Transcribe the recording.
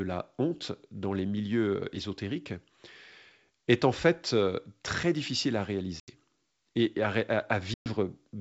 la honte dans les milieux ésotériques est en fait très difficile à réaliser et à vivre